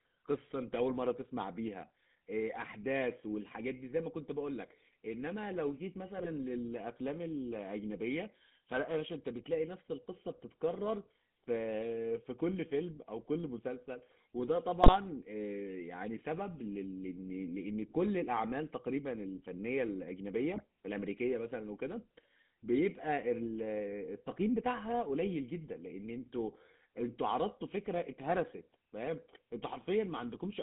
قصة أنت أول مرة تسمع بيها إيه، أحداث والحاجات دي زي ما كنت بقول لك إنما لو جيت مثلا للأفلام الأجنبية فلا يا باشا أنت بتلاقي نفس القصة بتتكرر في في كل فيلم أو كل مسلسل وده طبعا آه، يعني سبب لل- لان لان كل الاعمال تقريبا الفنيه الاجنبيه الامريكيه مثلا وكده بيبقى ال- التقييم بتاعها قليل جدا لان انتوا انتوا عرضتوا فكره اتهرست فاهم انتوا حرفيا ما عندكمش